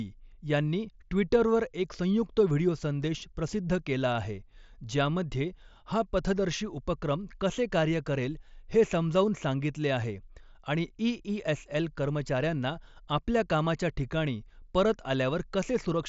यांनी ट्विटरवर एक संयुक्त व्हिडिओ संदेश प्रसिद्ध केला आहे ज्यामध्ये हा पथदर्शी उपक्रम कसे कार्य करेल हे समजावून सांगितले आहे आणि ईईएसएल कर्मचाऱ्यांना आपल्या कामाच्या ठिकाणी परत आल्यावर कसे सुरक्षित